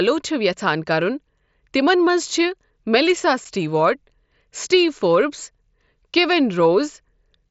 follow چھِو یژھان کَرُن تِمَن منٛز چھِ Melissa Stewart, Steve Forbes, Kevin روز،